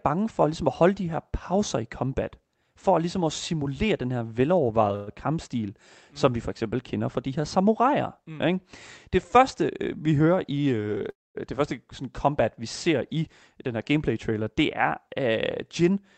bange for ligesom at holde de her pauser i combat, for ligesom at simulere den her velovervejede kampstil, mm. som vi for eksempel kender fra de her samuraier. Mm. Ikke? Det første, øh, vi hører i, øh, det første sådan combat, vi ser i den her gameplay-trailer, det er øh, Jin,